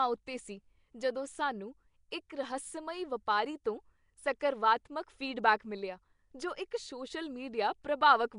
ਉੱਤੇ ਸੀ ਜਦੋਂ ਸਾਨੂੰ ਇੱਕ ਰਹੱਸਮਈ ਵਪਾਰੀ ਤੋਂ ਸਕਰਵਾਤਮਕ ਫੀਡਬੈਕ ਮਿਲਿਆ ਜੋ ਇੱਕ ਸੋਸ਼ਲ ਮੀਡੀਆ ਪ੍ਰਭਾਵਕ